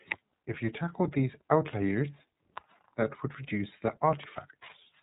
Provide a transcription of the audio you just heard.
If you tackled these outliers that would reduce the artifacts.